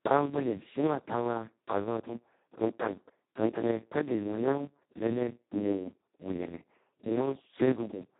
nga bwale chi ma ta a lo ti ng kin tintin ka dayu we nur lallai niwu wile yinu sweggu